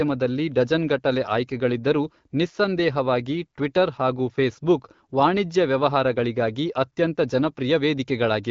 ಮಾಧ್ಯಮದಲ್ಲಿ ಡಜನ್ ಗಟ್ಟಲೆ ಆಯ್ಕೆಗಳಿದ್ದರೂ, ನಿಸ್ಸಂದೇಹವಾಗಿ ಟ್ವಿಟರ್ ಹಾಗೂ ಫೇಸ್ಬುಕ್ ವಾಣಿಜ್ಯ ವ್ಯವಹಾರಗಳಿಗಾಗಿ ಅತ್ಯಂತ ಜನಪ್ರಿಯ ವೇದಿಕೆಗಳಾಗಿವೆ.